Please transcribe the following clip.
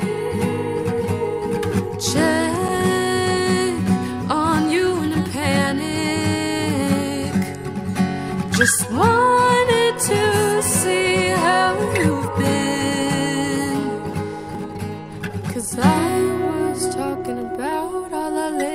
Check on you in a panic Just one